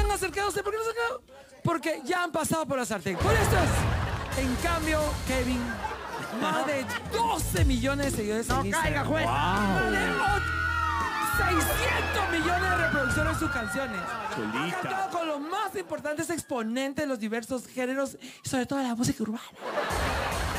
han acercado. por qué no se han acercado? Porque ya han pasado por la sartén. Por eso es. En cambio, Kevin, más de 12 millones de seguidores no caiga, juez. 600 millones de reproducciones de sus canciones. Solita. Ha con los más importantes exponentes de los diversos géneros, sobre todo de la música urbana.